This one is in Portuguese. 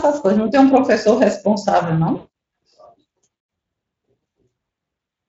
essas coisas. Não tem um professor responsável, não?